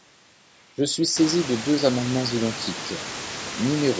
Je suis saisie de deux amendements identiques, numéros